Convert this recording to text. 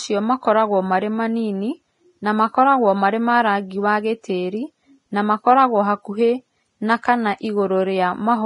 macio makoragwo marĩ manini na makoragwo marĩ na rangi wa gĩtĩri na makoragwo hakuhĩ na kana igũrũ rĩa mahũa